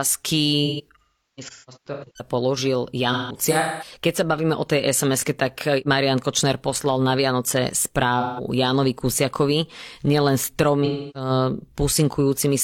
otázky o jednej z kaos, ktoré teda položil Jan Kuciak. Keď sa bavíme o tej sms tak Marian Kočner poslal na Vianoce správu Janovi Kuciakovi, nielen s tromi pusinkujúcimi